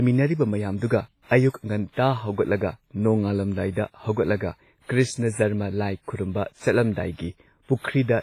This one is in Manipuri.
ꯂꯩꯃꯤꯟꯅꯔꯤꯕ ꯃꯌꯥꯝꯗꯨꯒ ꯑꯌꯨꯛ ꯉꯟꯇꯥ ꯍꯧꯒꯠꯂꯒ ꯅꯣꯡꯉꯥꯜꯂꯝꯗꯥꯏꯗ ꯍꯧꯒꯠꯂꯒ ꯀ꯭ꯔꯤꯁꯅ ꯖꯔꯃ ꯂꯥꯏ ꯈꯨꯔꯨꯝꯕ ꯆꯠꯂꯝꯗꯥꯏꯒꯤ ꯄꯨꯈ꯭ꯔꯤꯗ